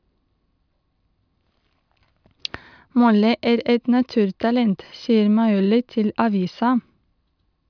Molly er et naturtalent , sier Maioli til avisa.